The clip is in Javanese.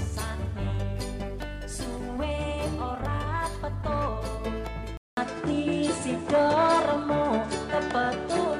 suwe ora peto hati si dormo tepetun